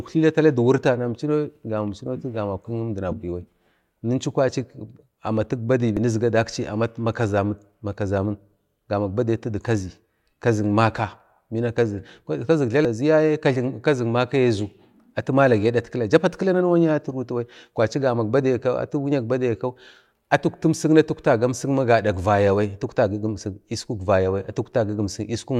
uktlita pira da wurta gamachinau atu gama kindinakwai bai, ninchu kwachi amatik badai bai nizga amat makazamin, gamak badai azu yaye zu maka, kazik jlala azu yaye atu zu maka atu valage adatkila kwachi gamak badai, amak badai atu uktu imsik ni atu vauktau gadak vaya bai gadak